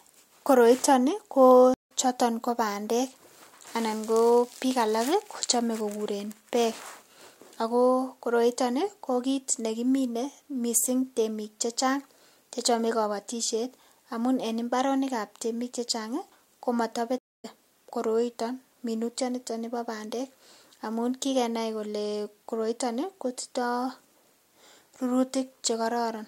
Koroito ni, ko choton ko bandek anan ko biik alak kochome ko kuren bek. Ago koroito ni ko kit ne kimine mising temik chechang che chome kobotisiet amun en mbaronik ab temik chechang komotobete koroito-minutyonito nibo bandek, amun kikenai kole koroito kotindo rurutik che kororon